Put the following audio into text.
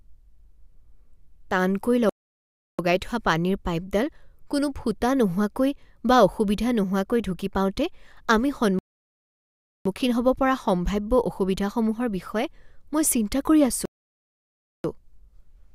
টানকৈ লগাই থোৱা পানীৰ পাইপডাল কোনো ফুটা নোহোৱাকৈ বা অসুবিধা নোহোৱাকৈ ঢুকি পাওঁতে আমি সন্মুখীন হ'ব পৰা সম্ভাৱ্য অসুবিধাসমূহৰ বিষয়ে মই চিন্তা কৰি আছোঁ।